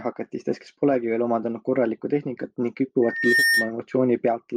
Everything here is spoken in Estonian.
lauljahakatistest, kes polegi veel omandanud korralikku tehnikat ning kipuvadki lihtsalt oma emotisooni pealt